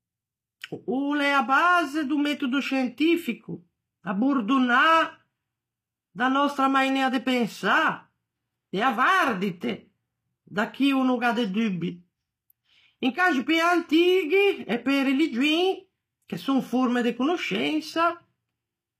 O l'é a base do metodo scientifico, a bordonnâ da nòstra mainea de pensâ, e avvardite da chi no gh'à de dubbi. Incangio pe-i antighi, e pe-e religioin, che son forme de conoscensa,